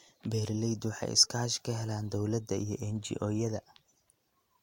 Beeraleydu waxay iskaashi ka helaan dawladda iyo NGO-yada.